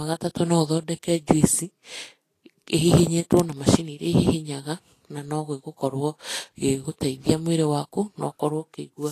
gatatũ no ũhondeke njuici ĩhihinyĩtwo na macini iria ihihinyaga na no gĩgũkorwo gĩgĩgũteithia mwĩrĩ waku no ũkorwo ũkĩigua